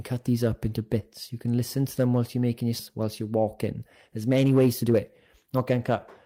cut these up into bits. You can listen to them whilst you're making your does, whilst you're walking. There's many ways to do it. Not getting cut.